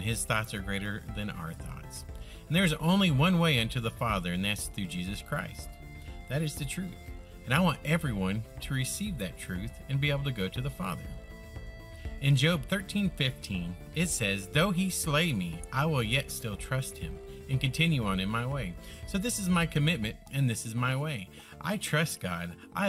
his thoughts are greater than our thoughts. And there is only one way unto the Father, and that's through Jesus Christ. That is the truth. And I want everyone to receive that truth and be able to go to the Father. In Job 13:15, it says, "Though he slay me, I will yet still trust him." and continue on in my way. So, this is my commitment and this is my way. I trust God. I